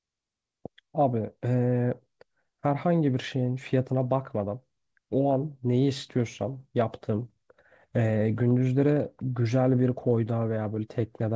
Abi eee, herhangi bir şeyin fiyatına bakmadan o an neyi istiyorsam yaptığım Ee, gündüzlere güzel bir koyda veya böyle tekneden,